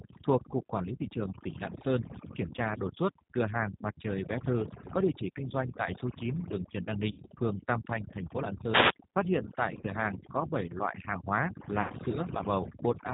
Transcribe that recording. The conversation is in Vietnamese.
thuộc Cục Quản lý Thị trường tỉnh Lạng Sơn kiểm tra đột xuất cửa hàng Mặt trời Bé Thơ có địa chỉ kinh doanh tại số 9 đường Trần Đăng Ninh, phường Tam Thanh, thành phố Lạng Sơn, phát hiện tại cửa hàng có 7 loại hàng hóa là sữa bà bầu, bột ăn